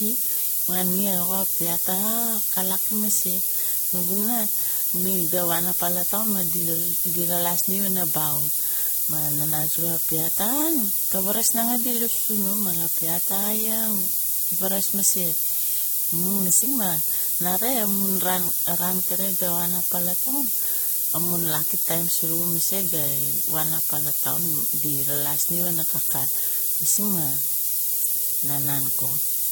maah nixo ga piaat, ga laki mase panavuna ga waan apa la town di ralaas ni pana baxut maah nana surugu ka piaat, han ka vaaras nanqgaa dis liis sunum maah ga piaat, ayaang ka vavacs mase masing maah nare amun vaan. Araan ga waan la town amun laki taim surugu mase gaie waan apa la town di valaas ni pana kakal masing maah nan ko.